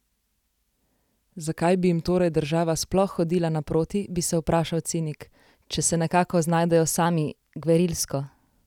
Zakaj bi jim torej država sploh hodila naproti, bi se vprašal cinik, če se nekako znajdejo sami, gverilsko?